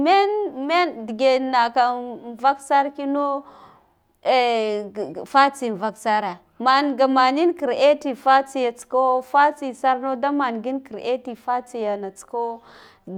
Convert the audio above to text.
men, men, digenaka amm vak sarkino ahh fatsi in vak sare manga manin creating fatsiya tsiko fatsisarno ba man ngin creating fatsiyana tsika